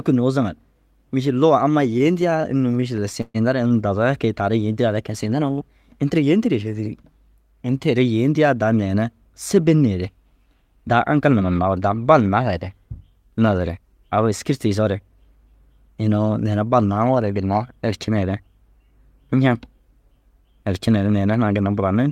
kûi nuuzuŋa ru mîšil luga amma yêetidaa unnu mîšil siinda ara unnu dazagaa kii taara yêntirigaare kege. Siinda nuu ini tira yêetigire šee dîri. In teere yêendigaa daa neene sêbeneere daa aŋka numa nawu daa bal naaweere naazire au êskir tiisoore inuu neere bal naaŋoore ginna ercineere ñeŋ. Ercineere neere ginna buraniŋ